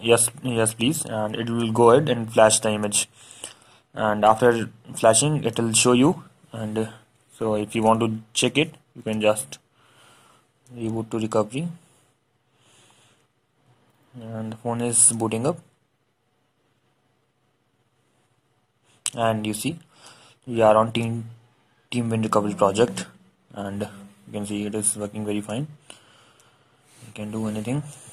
yes yes please and it will go ahead and flash the image and after flashing it will show you and uh, so if you want to check it you can just reboot to recovery and the phone is booting up and you see we are on team team win recovery project and you can see it is working very fine you can do anything